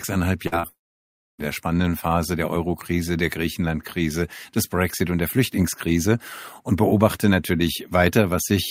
sechseinhalb Jahre der spannenden Phase der Euro-Krise, der Griechenland-Krise, des Brexit und der Flüchtlingskrise und beobachte natürlich weiter, was sich